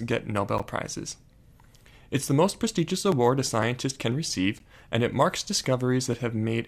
get Nobel Prizes. It's the most prestigious award a scientist can receive, and it marks discoveries that have made